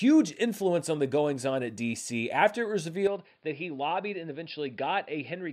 huge influence on the goings on at DC after it was revealed that he lobbied and eventually got a Henry